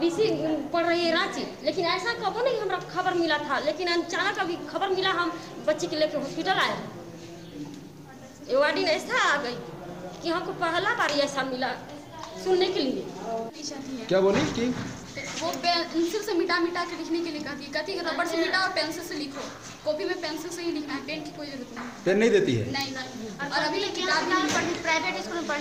B C पढ़ रही है रांची लेकिन ऐसा कबो नहीं हमारा खबर मिला था लेकिन अचानक अभी खबर मिला हम बच्चे के लेकर हॉस्पिटल आए हैं वार्डिन ऐसा आ गई कि हमको पहला बार ऐसा मिला सुनने के लिए क्या बोली कि वो पेंसिल से मिटा मिटा के लिखने के लिए कहती है कहती है रबड़ से मिटा और पेंसिल से लिखो कॉपी में पेंसिल से ही लिखना है पेन की कोई जरूरत नहीं पेन नहीं देती है नहीं और अभी किताब प्राइवेट स्कूल में पढ़ना